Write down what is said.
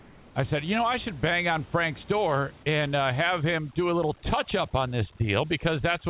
I said, you know, I should bang on Frank's door and uh, have him do a little touch up on this deal because that's what he's